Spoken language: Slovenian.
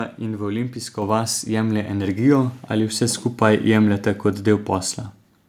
in v olimpijsko vas jemlje energijo ali vse skupaj jemljete kot del posla?